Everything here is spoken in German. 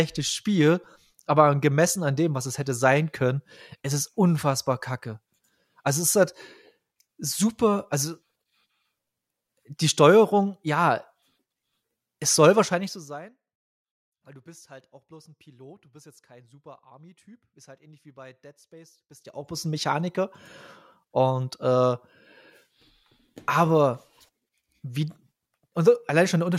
schlechtes Spiel, aber gemessen an dem, was es hätte sein können, es ist unfassbar kacke. Also es ist halt super, also die Steuerung, ja, es soll wahrscheinlich so sein, weil du bist halt auch bloß ein Pilot, du bist jetzt kein super Army-Typ, ist halt ähnlich wie bei Dead Space, bist ja auch bloß ein Mechaniker. Und äh, aber wie, und so, also, allein schon der